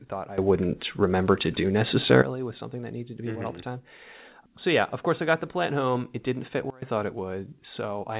thought I wouldn't remember to do necessarily with something that needed to be mm-hmm. wet all the mm-hmm. time. So yeah, of course I got the plant home. It didn't fit where I thought it would. So I